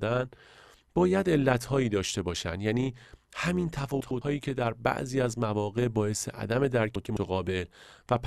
دادن باید علتهایی داشته باشن یعنی همین تفاوتهایی که در بعضی از مواقع باعث عدم درک متقابل و